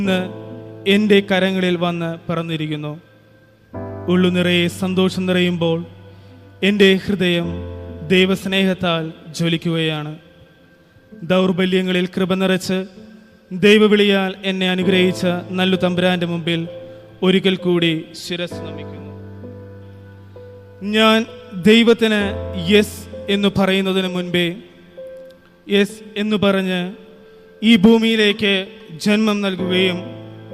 ഇന്ന് എൻ്റെ കരങ്ങളിൽ വന്ന് പിറന്നിരിക്കുന്നു ഉള്ളു നിറയെ സന്തോഷം നിറയുമ്പോൾ എൻ്റെ ഹൃദയം ദൈവസ്നേഹത്താൽ ജ്വലിക്കുകയാണ് ദൗർബല്യങ്ങളിൽ കൃപ നിറച്ച് ദൈവവിളിയാൽ എന്നെ അനുഗ്രഹിച്ച നല്ലു തമ്പുരാന്റെ മുമ്പിൽ ഒരിക്കൽ കൂടി ശിരസ് നമിക്കുന്നു ഞാൻ ദൈവത്തിന് യെസ് എന്ന് പറയുന്നതിന് മുൻപേ യെസ് എന്ന് പറഞ്ഞ് ഈ ഭൂമിയിലേക്ക് ജന്മം നൽകുകയും